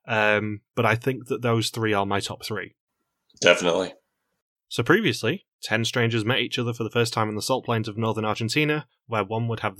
um, but I think that those three are my top three. Definitely. So previously, 10 strangers met each other for the first time in the salt plains of northern Argentina, where one would have